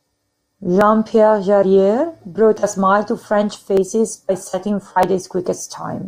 Jean-Pierre Jarier brought a smile to French faces by setting Friday's quickest time.